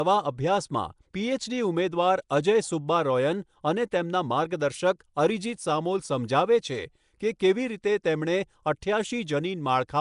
નવા અભ્યાસમાં, પીએચડી ઉમેદવાર અજય સુબ્બારોયન અને તેમના માર્ગદર્શક અરીજિત સામૉલ સમજાવે છે કે કેવી રીતે તેમણે અઠ્યાશી જનીન